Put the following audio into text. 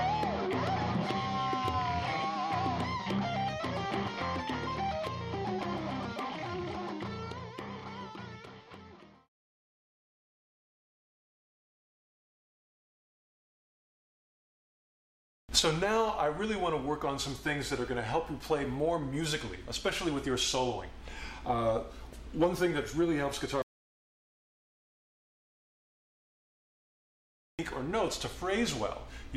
So now I really want to work on some things that are going to help you play more musically, especially with your soloing. Uh, one thing that really helps guitar technique or notes to phrase well.